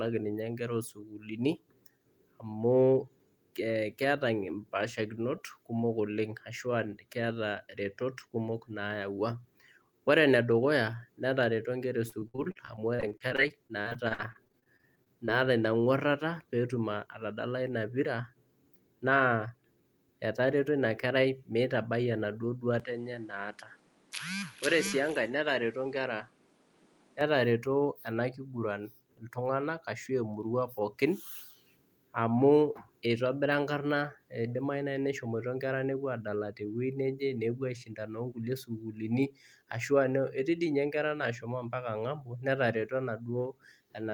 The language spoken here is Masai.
ninye nkera esukul amu keeta mpaashikinot ashua keeta retot kumok nayaua, ore enedukuya netareto nkera esukul amu ore enkerai naata ina nguarata pee etum atadalayu ina pira ,naa etareto ina kerai meitabai enaduo duata enye naata .ore sii enkae netareto ena kiguran emurua pookin amu eidimayu naaji meshomoito nkera nepuo adala teweji neje ,nepuo aishindana inkulie netii dii ninye nashomoito ngambo netareto naduo